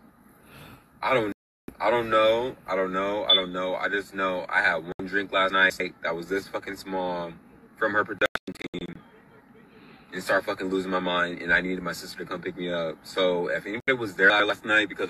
I don't I don't know. I don't know. I don't know. I just know I had one drink last night that was this fucking small from her production team and start fucking losing my mind and I needed my sister to come pick me up. So if anybody was there last night because